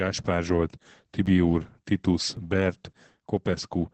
Gáspár Zsolt, Tibiur, Titus, Bert, Kopescu,